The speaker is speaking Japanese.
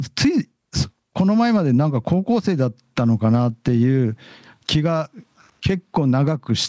つい、この前までなんか高校生だったのかなっていう気が結構長くし